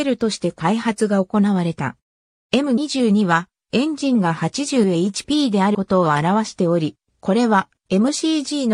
として開発が行われた。M22 はエンジンが 80HP であることを表しており、これは MCG の